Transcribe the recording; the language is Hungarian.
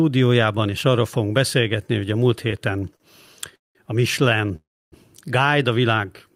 stúdiójában, és arról fogunk beszélgetni, hogy a múlt héten a Michelin Guide a világ